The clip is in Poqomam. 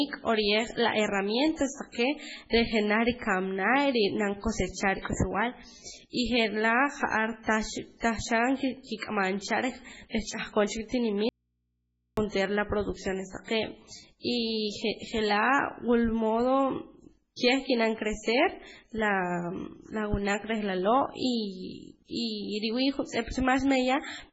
o riye' la heramientas taqee' reh jenaj rikamana ri'nam cosechar k'uxb'al y je'laa ja'ar tah cha tah cha kik'amam cha reh ch'ahqon cha tinimit onteera la producciones taqee' y je'laa wulmodo keh ki'nam crecer laa la wunaq reh laloo' y iriwii' juntz'ep cha mas meeya